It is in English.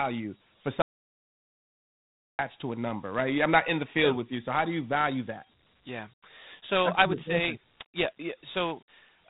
value for something attached to a number, right? I'm not in the field yeah. with you. So how do you value that? Yeah. So That's I would say yeah, yeah. So